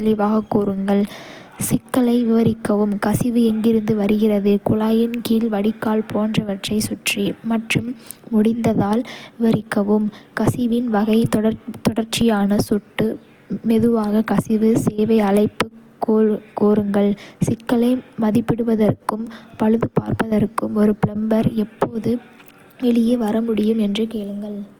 தெளிவாகக் கூறுங்கள். சிக்கலை விவரிக்கவும் கசிவு எங்கிருந்து வருகிறது குழாயின் கீழ், வடிகால் போன்றவற்றைச் சுற்றி மற்றும் முடிந்தால், விவரிக்கவும். கசிவின் வகை தொடர்ச்சியான சொட்டு, மெதுவாக கசிவு. சேவை அழைப்பைக் கோருங்கள் சிக்கலை மதிப்பிடுவதற்கும் பழுதுபார்ப்பதற்கும் ஒரு பிளம்பர் எப்போது வெளியே வர முடியும் என்று கேளுங்கள்.